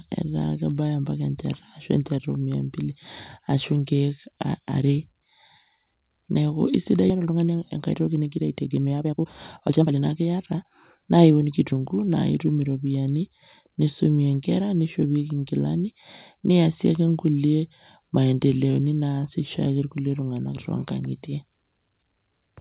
etaa kebaya ambaka enchata ashu enchata omia mbili, ashu inkiek are. Neeku aisidai oltungani enkae toki nikira aitegemea peeku olchamba lino ake iata, naa iun kirunguu naa itum iropiyani, nisumie inkera, nishopieki inkilani, niasie ake kulie maendeleo naas oshiake irkulie tunganak toonkangitie.